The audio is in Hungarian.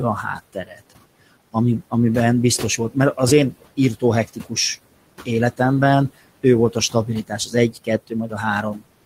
olyan hátteret, ami, amiben biztos volt, mert az én írtó hektikus életemben, ő volt a stabilitás, az egy, kettő, majd a három